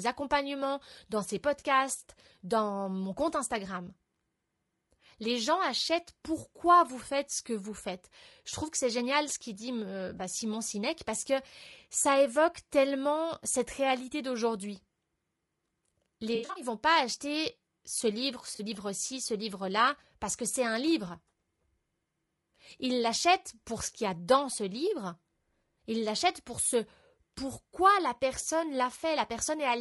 accompagnements, dans ces podcasts, dans mon compte Instagram. Les gens achètent pourquoi vous faites ce que vous faites. Je trouve que c'est génial ce qu'il dit bah, Simon Sinek, parce que ça évoque tellement cette réalité d'aujourd'hui. Les gens, ils vont pas acheter ce livre, ce livre-ci, ce livre-là, parce que c'est un livre. Il l'achète pour ce qu'il y a dans ce livre. Il l'achète pour ce pourquoi la personne l'a fait. La personne est allée